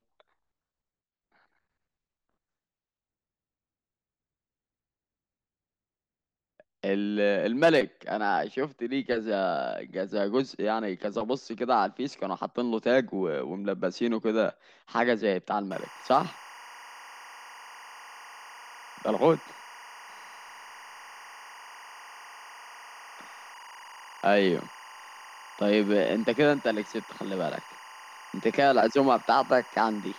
ال- الملك أنا شفت ليه كذا كذا جزء يعني كذا بص كده على الفيس كانوا حاطين له تاج و- وملبسينه كده حاجة زي بتاع الملك صح؟ الحوت أيوه طيب أنت كده أنت اللي كسبت خلي بالك أنت كده العزومة بتاعتك عندي